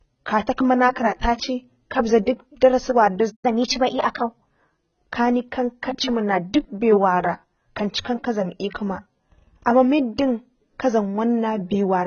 kata jima na karatacin kab zi dik darasi wara dazandi cin dabzici bai i'akau kani kan ka cim na dik bewara kanci kan a dlam i'kima amma middan kazan wana na be wara